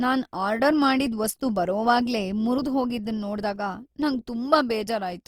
ನಾನ್ order ಮಾಡಿದ್ ವಸ್ತು ಬರೋವಾಗ್ಲೇ ಮುರ್ದ್ ಹೋಗಿದನ್ ನೋಡ್ದಾಗ ನಂಗ್ ತುಂಬಾ ಬೇಜಾರಾಯ್ತು.